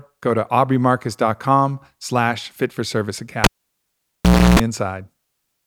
go to aubreymarcus.com slash Fit for Service Academy. inside.